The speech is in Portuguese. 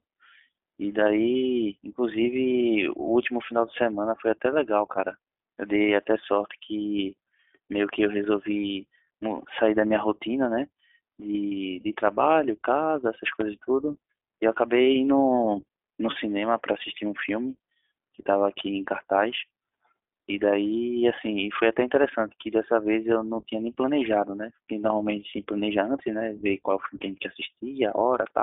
E daí, inclusive, o último final de semana foi até legal, cara. Eu dei até sorte que meio que eu resolvi mu- sair da minha rotina, né? De, de trabalho, casa, essas coisas tudo. E eu acabei indo no cinema para assistir um filme que estava aqui em cartaz. E daí, assim, foi até interessante que dessa vez eu não tinha nem planejado, né? Porque normalmente se planeja antes, né? Ver qual filme que a gente quer assistir, a hora,